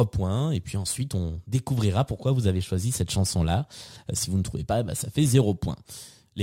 points et puis ensuite on découvrira pourquoi vous avez choisi cette chanson-là. si vous ne trouvez pas, bah, ça fait zéro point. Les